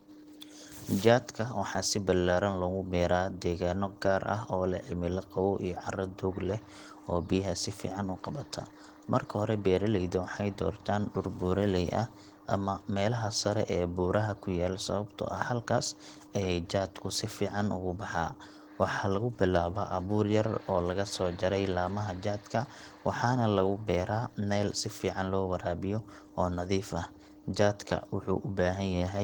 Jaadka waxaa si ballaaran loogu beeraa deegaanno gaar ah oo leh cimilo qabow iyo carro doog leh oo biyaha si fiican u qabata. Marka hore beeraleyda waxay doortaan dhul buuraley ah ama meelaha sare ee buuraha ku yaal sababtoo ah halkaas ayey jaadku si fiican ugu baxaa. Waxaa lagu bilaabaa abuur yar oo laga soo jaray laamaha jaadka, waxaana lagu beeraa meel si fiican loo waraabiyo oo nadiif ah. Jaadka wuxuu u baahan yahay